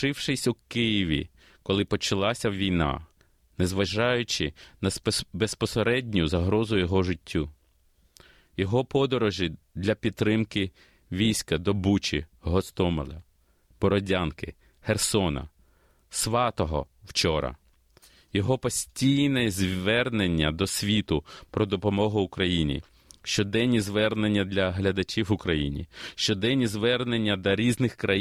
Залишившись у Києві, коли почалася війна, незважаючи на безпосередню загрозу його життю. Його подорожі для підтримки війська до Бучі, Гостомеля, Бородянки, Херсона, Сватого вчора, його постійне звернення до світу про допомогу Україні. Щоденні звернення для глядачів в Україні, щоденні звернення до різних країн